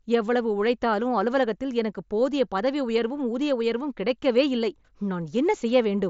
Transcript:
எவ்வளவு உழைத்தாலும் அலுவலகத்தில் எனக்குப் போதிய பதவி உயர்வும் ஊதிய உயர்வும் கிடைக்கவே இல்லை. நான் என்ன செய்ய வேண்டும்?